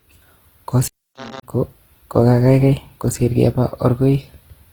Kosiib kinam komie ko kagaigai kosir keba orgoik